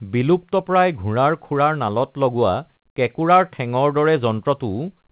বিলুপ্তপ্ৰায় ঘোঁৰাৰ খুৰাৰ নালত লগোৱা কেঁকোৰাৰ ঠেঙৰ দৰে যন্ত্ৰটোও